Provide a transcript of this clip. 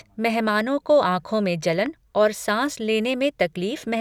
मेहमानों को आंखों में जलन और सांस लेने में तकलीफ